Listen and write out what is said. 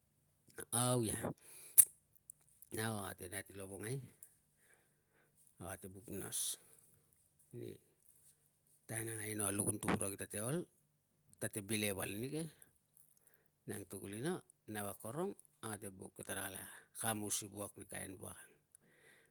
Au ia, nau a kate nat i lovongai, a kate buk nas ni tan ang aino a lupun tuvura kate ol, kate bile val nike? Nang tukulina, nau akorong ate buk ni tarala kamus ni wak ni kain wak ang.